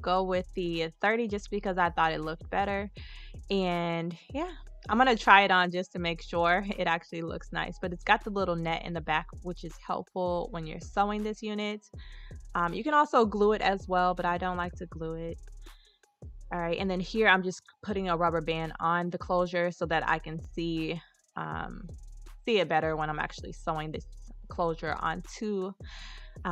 go with the 30 just because I thought it looked better. And yeah, I'm going to try it on just to make sure it actually looks nice. But it's got the little net in the back, which is helpful when you're sewing this unit. Um, you can also glue it as well, but I don't like to glue it. All right, and then here I'm just putting a rubber band on the closure so that I can see um, see it better when I'm actually sewing this closure onto